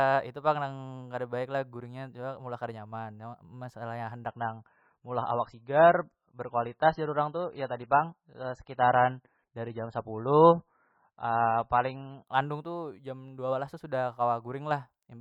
itu pang nang kada baik lah guring nya jua meulah kada nyaman masalahnya handak nang meulah awak sigar berkualitas jar urang tu ya tadi tu pang sekitaran jam sapuluh paling landung tu jam dua walas tu sudah kawa guring lah imbah